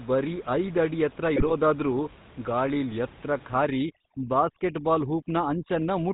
ಬರೀ ಐದ್ ಅಡಿ ಎತ್ರ ಇರೋದಾದ್ರೂ ಗಾಳಿಲ್ ಎತ್ರಕ್ ಹಾರಿ ಬ್ಯಾಸ್ಕೆಟ್ ಬಾಲ್ ಹೂಪ್ನ ಅಂಚನ್ನ